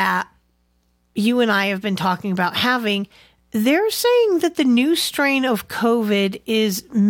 that you and I have been talking about having, they're saying that the new strain of COVID is